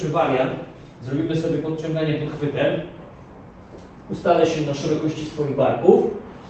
wariant. Zrobimy sobie podciąganie podchwytem. Ustalę się na szerokości swoich barków.